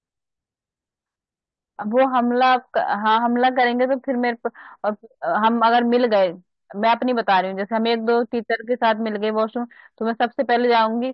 अब वो हमला क- हाँ हमला करेंगे तो फिर मेरे प- और हम अगर मिल गए मैं अपनी बता रही हूँ जैसे हम एक दो टीचर के साथ मिल गए वॉशरूम तो मैं सबसे पहले जाऊंगी